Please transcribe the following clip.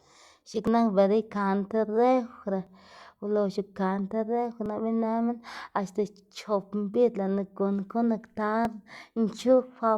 X̱iꞌk nak bela ikaná ti refri ulox ukaná ti refri nap inë minn axta chop mbidz lëꞌná guꞌnn conectar nchuf kwa